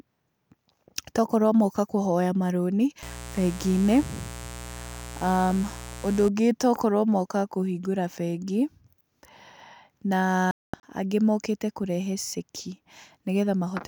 tokorwo moka kũhoya marũni bengi-inĩ, ũndũ ũngĩ nĩgũkorwo moka kũhingũra bengi, na angĩ mokĩte kũrehe ceki, nĩgetha mahote